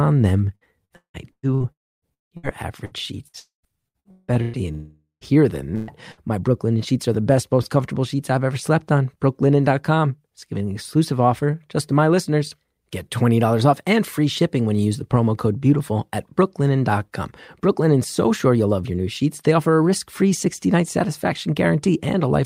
on them than I do your average sheets. What better do you here than that? My Brooklinen sheets are the best, most comfortable sheets I've ever slept on. Brooklinen.com is giving an exclusive offer just to my listeners. Get $20 off and free shipping when you use the promo code BEAUTIFUL at brooklinen.com. Brooklinen's so sure you'll love your new sheets, they offer a risk-free 60-night satisfaction guarantee and a